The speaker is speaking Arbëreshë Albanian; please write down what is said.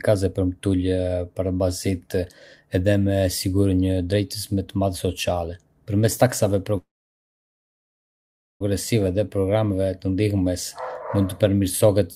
efikase për me ulë pabarazitë edhe me sigurue një drejtësi më të madhe sociale. Përmes taksave progresive edhe programeve të ndihmës, mund të përmirësohet